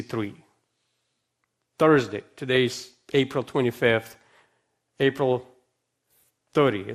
Thursday, today's April 25th, April 30th,